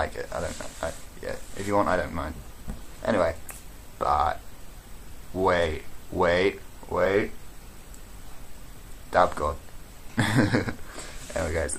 like it I don't know I, yeah if you want I don't mind anyway but wait wait wait dab god Anyway, guys,